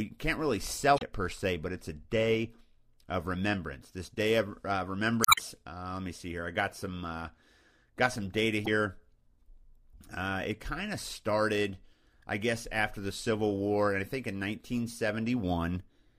We can't really celebrate it per se, but it's a day of remembrance. This day of uh, remembrance. Uh, let me see here. I got some uh, got some data here. Uh, it kind of started, I guess, after the Civil War, and I think in 1971